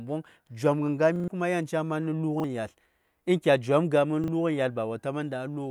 namboŋ jwamgən gami kuma yan ca lər lugən yasl ɗi. In kya jwam gaməŋ lu:gən yasl ba wo taɓa lə:rghən lu:ghən